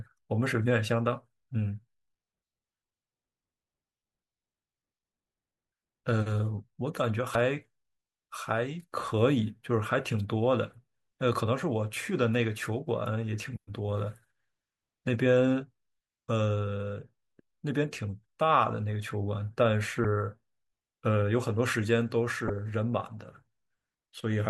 我们水平也相当，嗯。呃，我感觉还还可以，就是还挺多的。呃，可能是我去的那个球馆也挺多的，那边呃那边挺大的那个球馆，但是呃有很多时间都是人满的，所以还